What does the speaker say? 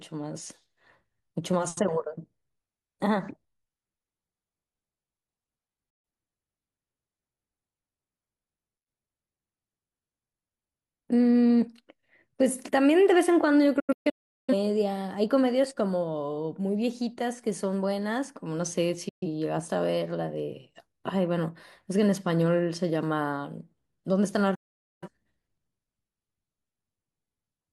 más, mucho más seguro. Ajá. Mm, pues también de vez en cuando yo creo que una comedia, hay comedias como muy viejitas que son buenas, como no sé si llegaste a ver la de, ay, bueno, es que en español se llama ¿Dónde están las